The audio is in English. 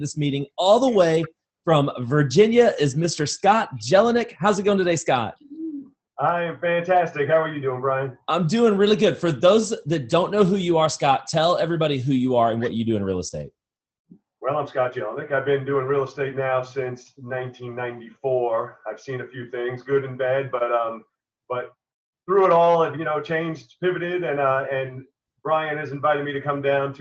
this meeting all the way from Virginia is Mr. Scott Jelinek. How's it going today, Scott? I am fantastic. How are you doing, Brian? I'm doing really good. For those that don't know who you are, Scott, tell everybody who you are and what you do in real estate. Well, I'm Scott Jelinek. I've been doing real estate now since 1994. I've seen a few things, good and bad, but um, but through it all, I've you know changed, pivoted, and uh, and Brian has invited me to come down